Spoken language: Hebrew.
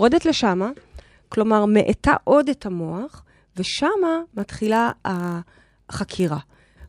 יורדת לשמה, כלומר, מאטה עוד את המוח, ושמה מתחילה החקירה.